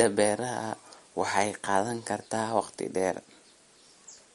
beerashada waxay qaadan kartaa waqti dheer.